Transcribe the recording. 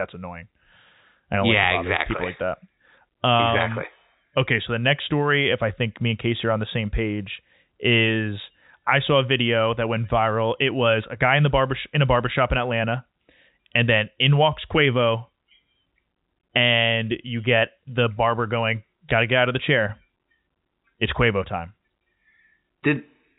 that's annoying. I don't yeah, like exactly. people like that. Um, exactly. Okay, so the next story, if I think me and Casey are on the same page, is I saw a video that went viral. It was a guy in the barber sh- in a barbershop in Atlanta, and then in walks Quavo, and you get the barber going, "Got to get out of the chair." It's Quavo time. Did